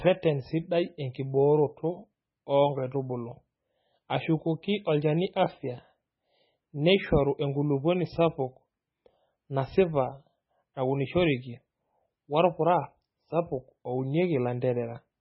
Ereten sidai enkibooroto oo nkaitubulu, ashukoki olchani afya, neishoru enkulupuoni sapuk nasipa naunishoreki woorpura sapuk ounieki ilanterera.